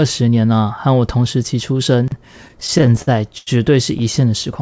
十年呢，和我同时期出生，现在绝对是一线的实况